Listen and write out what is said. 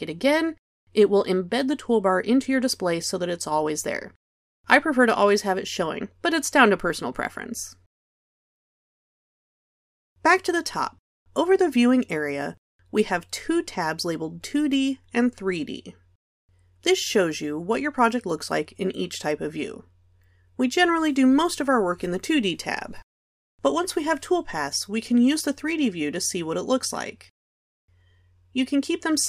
it again, it will embed the toolbar into your display so that it's always there. I prefer to always have it showing, but it's down to personal preference. Back to the top. Over the viewing area, we have two tabs labeled 2D and 3D. This shows you what your project looks like in each type of view. We generally do most of our work in the 2D tab, but once we have toolpaths, we can use the 3D view to see what it looks like. You can keep them